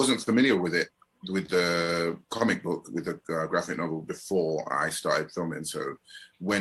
wasn't familiar with it with the comic book with the uh, graphic novel before I started filming. So when